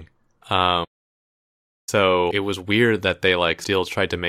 Um, so it was weird that they like still tried to make